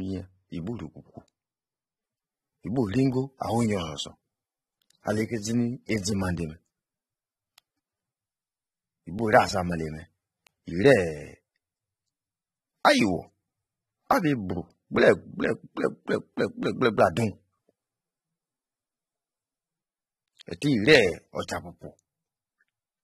onyio-nyi-yah yibu-ruru-ku yibu-ri-ingo awinyi osor-sor aleikei zini einzi-mandei-meh, yibu-rasa-ah meh-ali-meh, yire-eeh, ayiwor, abi-bruu gble-gble gble-gbel-gble-gble-gble-gble-adun, ehti-ren ochapupu,